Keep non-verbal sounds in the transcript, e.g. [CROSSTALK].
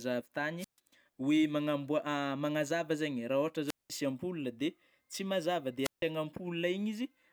vazaha avy tany, oe manamboa [HESITATION] magnazava zany eh, raha ôhatry tsisy ampola dia tsy mazava de asiana ampola igny izy